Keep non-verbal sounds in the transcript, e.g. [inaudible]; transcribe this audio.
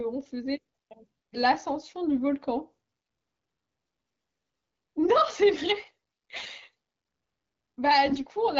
qu'on faisait l'ascension du volcan. Non, [laughs] c'est vrai. Bah, du coup, on